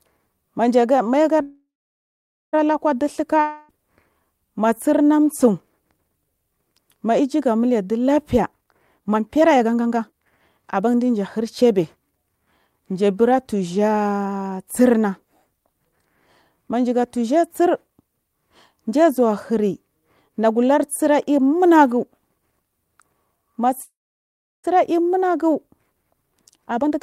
Maja maijagari di dhuka matsina siw ma ijuga mile dilabfeya ma firaiyi ga’ganga abandiyabur chabe jabura tuja a tsima majira tujara tuja sir jazuwa hiri nagula ur tsir a yumunagu matsir ayu ma nagu aban diga